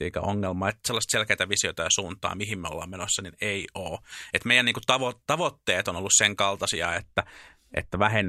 ongelma, että sellaista selkeitä visioita ja suuntaa, mihin me ollaan menossa, niin ei ole. Et meidän niin kuin tavo- tavoitteet on ollut sen kaltaisia, että että